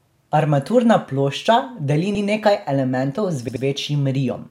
Armaturna plošča deli nekaj elementov z večjim riom.